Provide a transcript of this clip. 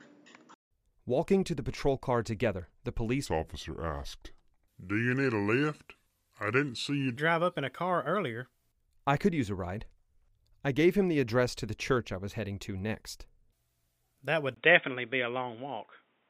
Walking to the patrol car together, the police officer asked, Do you need a lift? I didn't see you drive up in a car earlier. I could use a ride. I gave him the address to the church I was heading to next. That would definitely be a long walk. I'm going off